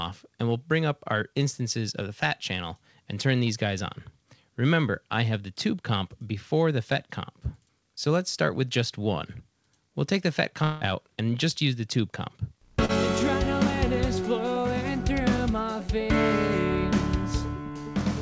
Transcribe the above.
off and we'll bring up our instances of the fat channel and turn these guys on. Remember, I have the tube comp before the FET comp. So let's start with just one. We'll take the FET comp out and just use the tube comp.